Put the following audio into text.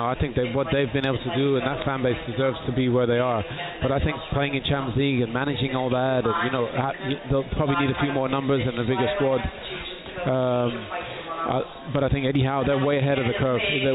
I think they, what they've been able to do and that fan base deserves to be where they are. But I think playing in Champions League and managing all that, and, you know, they'll probably need a few more numbers and a bigger squad. Um, uh, but I think Eddie Howe, they're way ahead of the curve. They're